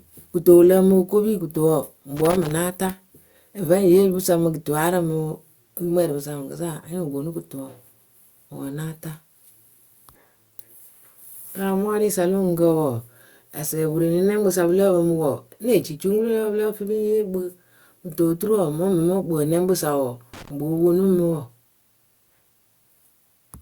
kɨto wɨ lǝǝmɨ okopiyǝ kɨto wɔɔ ŋkpɨ wǝ́ ŋmɨ ŋ́ náa taa Vǝ́ ŋ yee yupǝ sa mɨ gɨtɨwaarǝ mɨ yumwɛɛrɩpǝ sa mɨŋkɨsa anyɩŋ wɨ ponu kɨtowɔɔ, ŋ wɨ wǝ́ ŋ́ náa taa Rɨ amɔɔrɩyǝ sa lo oŋuŋkǝ wɔɔ, asɛ wɨpwereninɛŋkpǝ sa pɨ lǝ́ǝ pǝmɨ wɔɔ ŋ́ nee ci cuŋkuluwǝ lǝwǝ pɨ lǝ́ǝ fɨ pɨ ŋ yee kpɨ kɨto oturu wɔɔ ŋmɨŋmɨ mɨ wɨkpǝǝnɛŋkpǝ sa wɔɔ ŋkpɨ wɨ ponu mɨ mɨ wǝ.